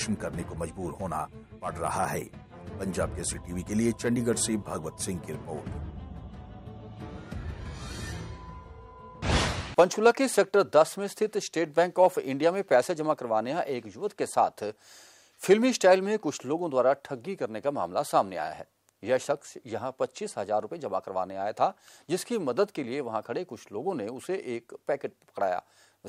करने को मजबूर होना पड़ रहा है पंजाब के सी टीवी के लिए चंडीगढ़ से भगवत सिंह की रिपोर्ट पंचकुला के सेक्टर 10 में स्थित स्टेट बैंक ऑफ इंडिया में पैसे जमा करवाने एक युवक के साथ फिल्मी स्टाइल में कुछ लोगों द्वारा ठगी करने का मामला सामने आया है यह शख्स यहां पच्चीस हजार रुपये जमा करवाने आया था जिसकी मदद के लिए वहां खड़े कुछ लोगों ने उसे एक पैकेट पकड़ाया